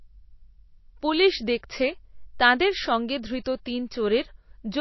police দেখছে তাদের সঙ্গে ধৃত তিন চোরের